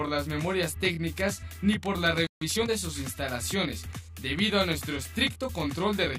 por las memorias técnicas ni por la revisión de sus instalaciones, debido a nuestro estricto control de